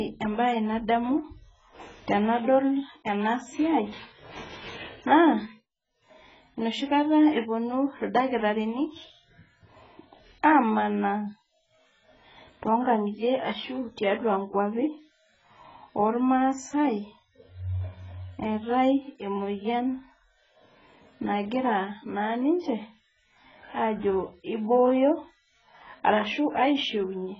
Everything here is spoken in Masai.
embae nadamu tenadol ena siai naa enoshi kataa epuonu [ildakitarini amanaa too nkang'itie ashu tiatua nkwapii ormasai etae emoyian nagira ninche Ajo kibooyo arashu aishiunye